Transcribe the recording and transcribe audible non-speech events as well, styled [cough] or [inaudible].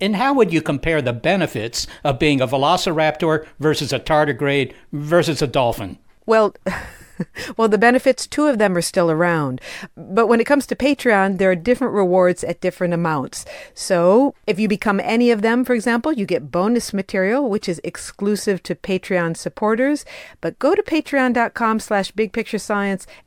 And how would you compare the benefits of being a velociraptor versus a tardigrade versus a dolphin? Well, [laughs] [laughs] well, the benefits, two of them are still around. But when it comes to Patreon, there are different rewards at different amounts. So if you become any of them, for example, you get bonus material, which is exclusive to Patreon supporters. But go to patreon.com slash science